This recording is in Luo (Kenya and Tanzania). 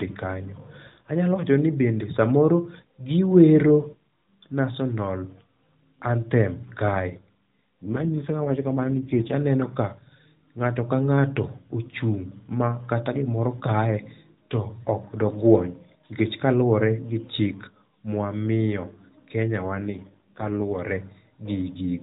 kanyo. Anyalo wacho ni bende sa moro giwero National Anthem kae. Gimanyiso awacho kamano, nikech aneno ka ngáto ka ngáto ochung' ma kata gimoro kae to okdoguony. Nikech kaluwore gi chik mwamiyo Kenyawani, kaluwore gi gigo.